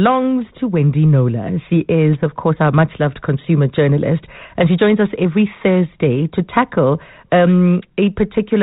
belongs to Wendy Knowler. She is, of course, our much loved consumer journalist, and she joins us every Thursday to tackle um, a particular